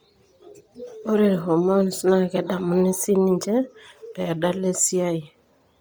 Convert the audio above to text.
Ore irhormones naa kedamuni siininche peedala esiai.